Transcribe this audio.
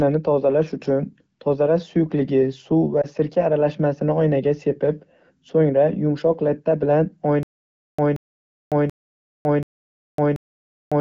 oynani tozalash uchun: tozalash suyuqligi suv va sirka aralashmasini oynaga sepib. So'ngra, yumshoq latta bilan oyna